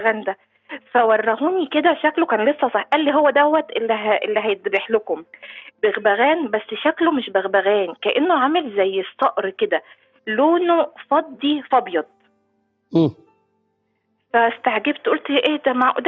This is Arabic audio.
ده فورهوني كده شكله كان لسه صح قال لي هو دوت اللي ه... اللي هيتذبح لكم بغبغان بس شكله مش بغبغان كانه عامل زي الصقر كده لونه فضي فابيض فاستعجبت قلت ايه ده